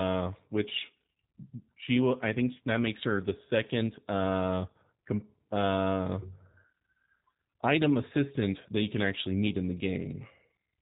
which she will. I think that makes her the second uh, com- uh, item assistant that you can actually meet in the game.